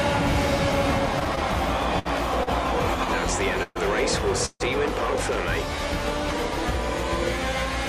the end of the race. We'll see you in Parc Fermé.